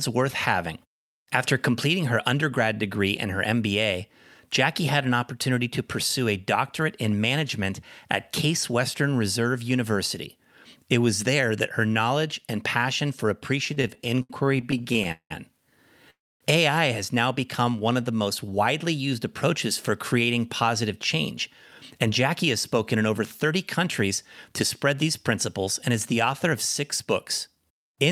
Worth Having. After completing her undergrad degree and her MBA, Jackie had an opportunity to pursue a doctorate in management at Case Western Reserve University. It was there that her knowledge and passion for appreciative inquiry began. AI has now become one of the most widely used approaches for creating positive change. And Jackie has spoken in over 30 countries to spread these principles and is the author of six books. In